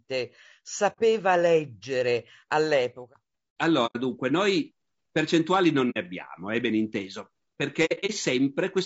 sapeva leggere all'epoca? Allora, dunque, noi percentuali non abbiamo, è eh, ben inteso, perché è sempre